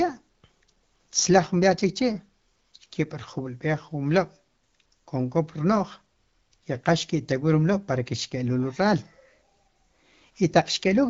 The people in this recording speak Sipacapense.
ya' tzaj jun viajchichi kop rjub'ej mu mlob' komo k'opornoj rech qa xterwir wu mlob' para que xkelul wu ral i taq xlelul